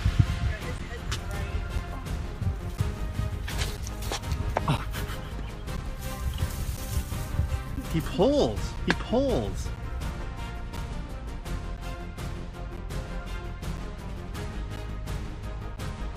He pulls. He pulls.